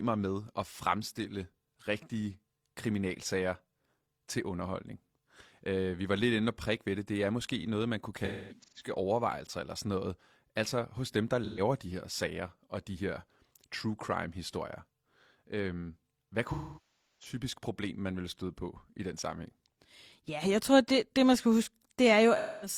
med at fremstille rigtige kriminalsager til underholdning. Øh, vi var lidt inde og prikke ved det. Det er måske noget, man kunne kalde etiske overvejelser eller sådan noget. Altså hos dem, der laver de her sager og de her true crime-historier. Øh, hvad typisk problem, man ville støde på i den sammenhæng? Ja, jeg tror, at det, det man skal huske, det er jo,